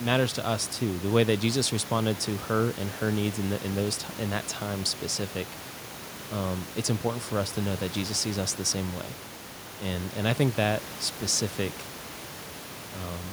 matters to us too. The way that Jesus responded to her and her needs in the, in those t- in that time specific, um, it's important for us to know that Jesus sees us the same way, and and I think that specific um,